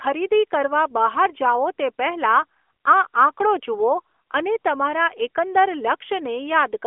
ખરીદી કરવા બહાર જાઓ તે પહેલાં, આ આંકડો જુઓ અને તમારા એકંદર લક્ષ્યને યાદ